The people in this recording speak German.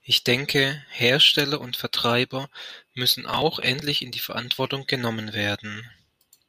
Ich denke, Hersteller und Vertreiber müssen auch endlich in die Verantwortung genommen werden.